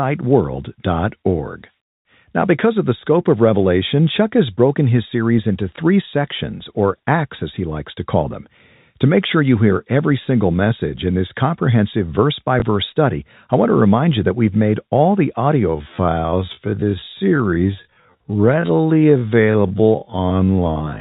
insightworld.org. Now, because of the scope of Revelation, Chuck has broken his series into three sections, or acts as he likes to call them. To make sure you hear every single message in this comprehensive verse by verse study, I want to remind you that we've made all the audio files for this series readily available online.